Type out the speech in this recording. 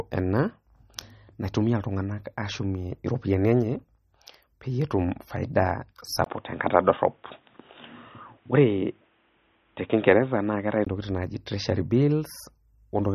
ena naitumia iltung'ana ashumie iropiani enye peyie etum faida sapuk tenkata dorop. Ore te kingereza naa keatai intokitin naaji treasury bills o intokitin